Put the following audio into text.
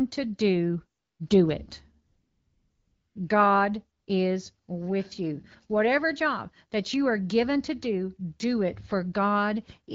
to do, do it. God is with you. Whatever job that you are given to do, do it, for God